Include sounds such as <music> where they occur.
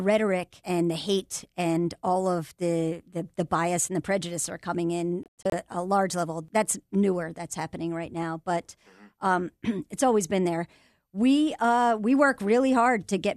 rhetoric and the hate and all of the, the, the bias and the prejudice are coming in to a large level. That's newer, that's happening right now. But mm-hmm. Um, <clears throat> it's always been there. We uh, we work really hard to get